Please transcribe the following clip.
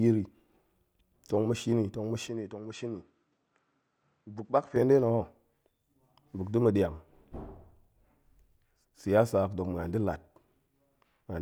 yir i, tong ma̱ shin i tong ma̱ shin i tong ma̱ shin i, mu buk mak npe nɗe na̱ ho, buk da̱ mu ɗiam, siyasa hok dok muan da̱ lat, muan